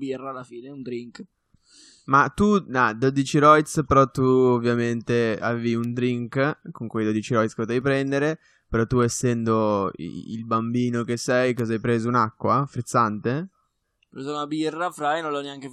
birra alla fine, un drink. Ma tu, no, 12 Roiz, però tu ovviamente avevi un drink con quei 12 Roiz che potevi prendere, però tu essendo il bambino che sei, cosa hai preso? Un'acqua frizzante? Ho preso una birra, fra, e non l'ho neanche